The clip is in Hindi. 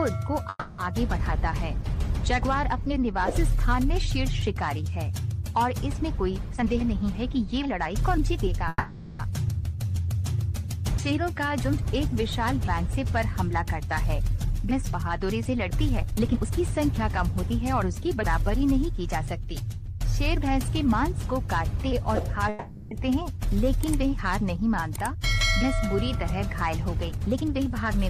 खुद को आगे बढ़ाता है जगवार अपने निवास स्थान में शीर्ष शिकारी है और इसमें कोई संदेह नहीं है कि ये लड़ाई कौन जीतेगा शेरों का झुंड एक विशाल बैंक से पर हमला करता है भैंस बहादुरी से लड़ती है लेकिन उसकी संख्या कम होती है और उसकी बराबरी नहीं की जा सकती शेर भैंस के मांस को काटते और फाड़ते हैं लेकिन वह हार नहीं मानता भैंस बुरी तरह घायल हो गई, लेकिन वह भागने